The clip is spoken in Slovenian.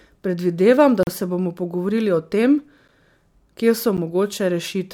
Predvidevam, da se bomo pogovorili o tem, kje so mogoče rešitve.